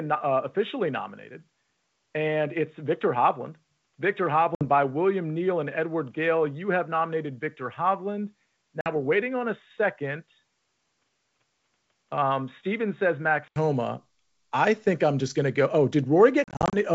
uh, officially nominated, and it's Viktor Hovland. Viktor Hovland by William Neal and Edward Gale. You have nominated Viktor Hovland. Now we're waiting on a second. Um, Steven says Max Homa. I think I'm just going to go, oh, did Rory get nominated?